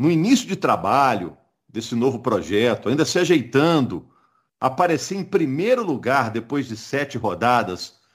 no início de trabalho desse novo projeto, ainda se ajeitando, aparecer em primeiro lugar depois de sete rodadas,